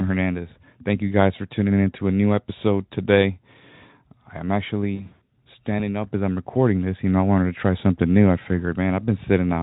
Hernandez. Thank you guys for tuning in to a new episode today. I am actually standing up as I'm recording this. You know, I wanted to try something new. I figured, man, I've been sitting down